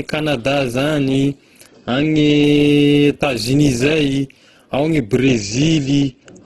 Kanada zagny, any Etats-Unis zay, ao ny Brezily,